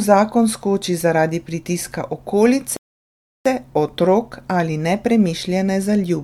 zakon skoči zaradi pritiska okolice, otrok ali nepremišljene